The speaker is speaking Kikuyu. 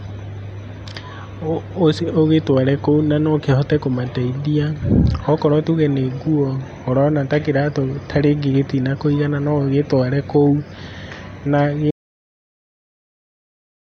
ũgĩtware kũu na nokĩhhote kũmateithia ta tuge nĩ nguo ũrona ta kĩratũ ta rĩngĩ gĩtĩnakũigana noũgĩtware kũu na